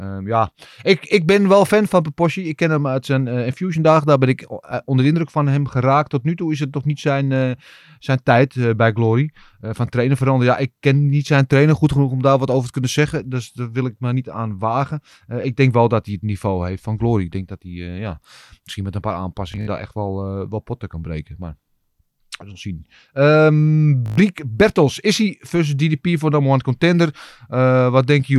Ehm, ja, ik, ik ben wel fan van Perpossi. Ik ken hem uit zijn Infusion-dagen. Daar ben ik onder de indruk van hem geraakt. Tot nu toe is het toch niet zijn zijn tijd eh, bij Glory. Eh, van trainer veranderen. Ja, ik ken niet zijn trainer goed genoeg om daar wat over te kunnen zeggen. Dus daar wil ik maar niet aan wagen. Eh, ik denk wel dat hij het niveau heeft van Glory. Ik denk dat hij ja, misschien met een paar aanpassingen daar echt wel, wel potten kan breken. Maar we zullen zien. Um, Briek Bertels, is hij versus DDP voor de one contender? wat denken